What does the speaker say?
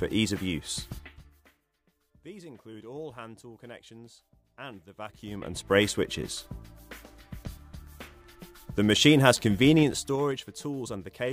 for ease of use. These include all hand tool connections and the vacuum and spray switches. The machine has convenient storage for tools and the